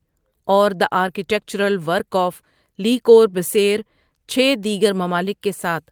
اور the architectural work of Le Corbusier چھ دیگر ممالک کے ساتھ